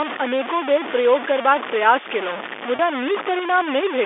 अनेकों बेर प्रयोग करबाक प्रयास कयलहुँ मुदा नीक परिणाम नहि